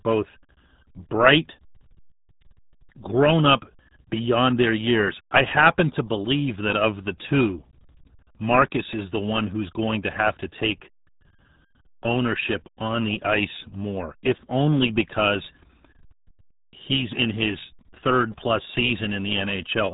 both bright, grown up beyond their years. I happen to believe that of the two, Marcus is the one who's going to have to take ownership on the ice more, if only because he's in his third plus season in the NHL,